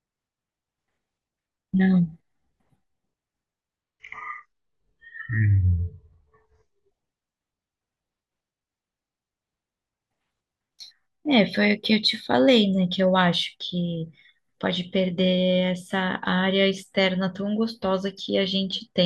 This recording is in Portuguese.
não, sim. É, foi o que eu te falei, né? Que eu acho que pode perder essa área externa tão gostosa que a gente